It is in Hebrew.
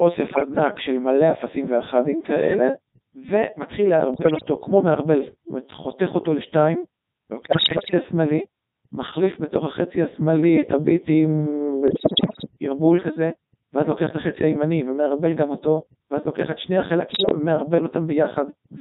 אוסף ענק של מלא אפסים ואחדים כאלה, ומתחיל לערבל אותו כמו מערבל, זאת אומרת, חותך אותו לשתיים, לוקח חצי השמאלי, מחליף בתוך החצי השמאלי את הביטים, בעצם מין ערבול כזה, ואז לוקח את החצי הימני ומערבל גם אותו, ואז לוקח את שני החלקים ומערבל אותם ביחד,